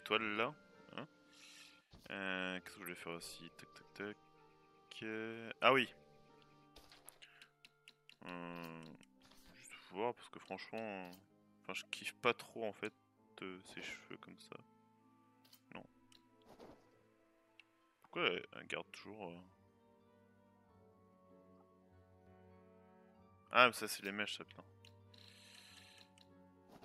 l'étoile là. Euh, qu'est-ce que je vais faire aussi Tac, tac, tac. Euh, ah oui euh, Juste voir, parce que franchement... Enfin, je kiffe pas trop, en fait, ces cheveux comme ça. Non. Pourquoi elle garde toujours... Ah, mais ça, c'est les mèches, ça, putain.